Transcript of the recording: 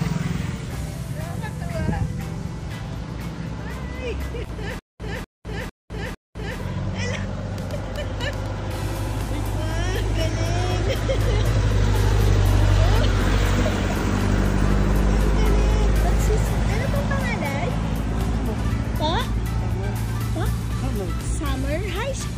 summer. Hi,